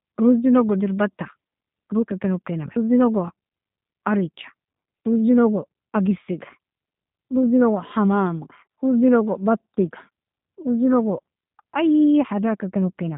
rozilogo derbata, rozka ken okianamin rozilogo arja, rozilogo agissga, rozilogo hamaga, rozilogo batiga, rozilogo ay khadarka ken okinami.